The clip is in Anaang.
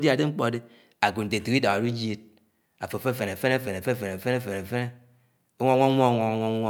adé mkpó adé akúd nté etok ìdap àlúyíed fefene-fefene-fefene. anwong nwọng unwọngo-nwong nnwong